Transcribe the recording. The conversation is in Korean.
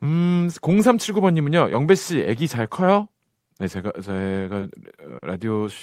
음, 0379번님은요, 영배 씨, 애기 잘 커요? 네, 제가 제가 라디오